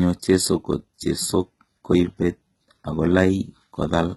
chesokot chesok koibet agolai kothal.